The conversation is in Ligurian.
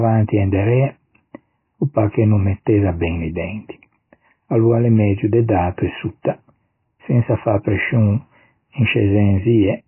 avanti e inderê, o pâ che no nettezza ben i denti. Aloa l'é megio de d'ato e sotta, sensa fâ prescion in scê zenzie